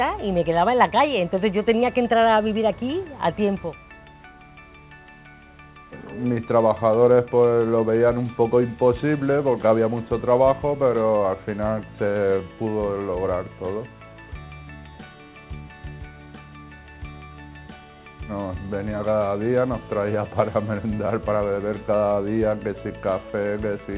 y me quedaba en la calle, entonces yo tenía que entrar a vivir aquí a tiempo mis trabajadores pues lo veían un poco imposible porque había mucho trabajo, pero al final se pudo lograr todo. Nos venía cada día, nos traía para merendar, para beber cada día, que si café, que si...